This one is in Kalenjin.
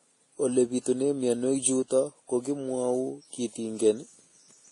Ole pitune mionwek chutok ko kimwau kitig'�n